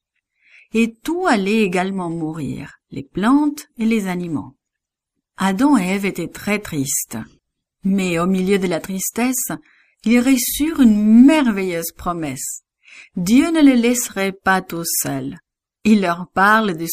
Et tout allait également mourir, les plantes et les animaux. Adam et Ève étaient très tristes. Mais au milieu de la tristesse, ils reçurent une merveilleuse promesse. Dieu ne le laisserait pas tout seul. Il leur parle de